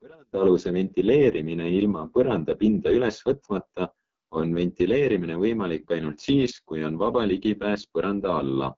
Põrandaaluse ventileerimine Ilma põrandapinda ülesvõtmata on ventileerimine võimalik ainult siis, kui on vaba ligipääs põranda alla.